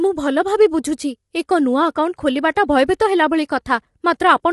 ମୁଁ ଭଲଭାବେ ବୁଝୁଛି। ଏକ ନୂଆ ଆକାଉଣ୍ଟ ଖୋଲିବାଟା ଭୟଭୀତ ହେଲା ଭଳି କଥା, ମାତ୍ର ଆପଣ